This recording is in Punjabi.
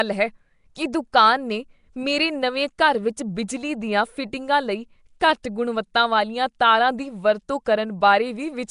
ਗੱਲ ਹੈ ਕੀ ਦੁਕਾਨ ਨੇ ਮੇਰੇ ਨਵੇਂ ਘਰ ਵਿੱਚ ਬਿਜਲੀ ਦੀਆਂ ਫਿਟਿੰਗਾਂ ਲਈ ਘੱਟ ਗੁਣਵੱਤਾ ਵਾਲੀਆਂ ਤਾਰਾਂ ਦੀ ਵਰਤੋਂ ਕਰਨ ਬਾਰੇ ਵੀ